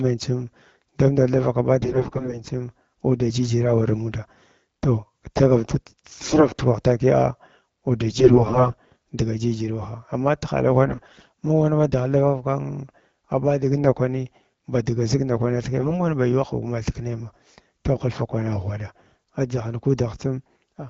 menye tsin ndan-ndal davaka ba digina vaka meng tsim uuda jijira wara anuda toh tsa sirav tukwah takiya uda jira uwaha dga jijiri ma dighal dvacaka kwana mung wani ma gighal dvavaka ɓa digin ndakwanii badiga zig ndakwani athiknaya atung wan bada huɓg athiknayna toh hulfa kwana ghwaɗa adʒahant kudagh tsim